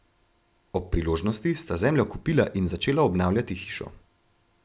Ob priložnosti sta zemljo kupila in začela obnavljati hišo.